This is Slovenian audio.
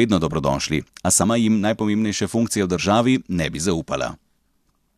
vedno dobrodošli, a sama jim najpomembnejše funkcije v državi ne bi zaupala.